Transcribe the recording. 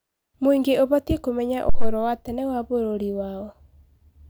Mũingĩ ũbatiĩ kũmenya ũhorro wa tene wa bũrũri wao.